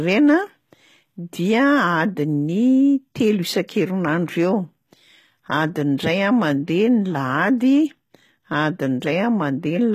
jerena dia adiny telo isan-kerinandro eo, adiny ray aho mandeha ny lahady, adiny ray aho mandeha ny